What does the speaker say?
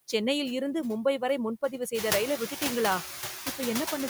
சென்னையில் இருந்து மும்பை வரை முன் பதிவு செய்த ரயில விட்டுட்டீங்களா, இப்ப என்ன